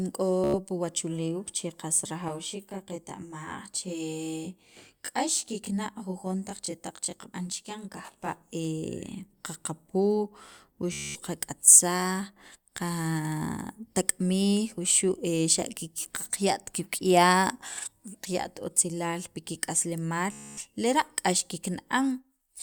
k'o pil wachuleew che qas rajawxiik qaqeta'maj che k'ax kikna' jujon taq chetaq che qab'an chiran kajpa' qaqapuj wuxu' qak'atsaj, qatak'mij wuxu' qaqya't kik'uya' qaya't otzilaal pi kik'aslemaal lera' k'ax kikna'an,